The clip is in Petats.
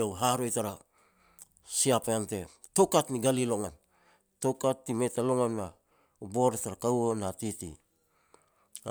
Eiau u haroi tar sia pean te, toukat ni gali longon. Toukat ti mei ta longon mea u bor tar kaua na tete,